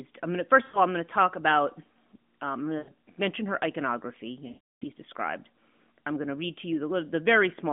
is, I'm going to, first all, I'm going to talk about, um, I'm going to mention her iconography, you she's described. I'm going to read to you the, the very small